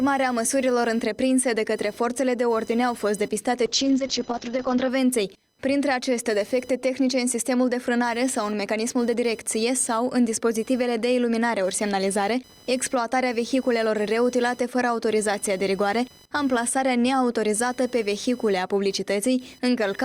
urmare a măsurilor întreprinse de către forțele de ordine au fost depistate 54 de contravenței, printre aceste defecte tehnice în sistemul de frânare sau în mecanismul de direcție sau în dispozitivele de iluminare ori semnalizare, exploatarea vehiculelor reutilate fără autorizație de rigoare, amplasarea neautorizată pe vehicule a publicității, încălcarea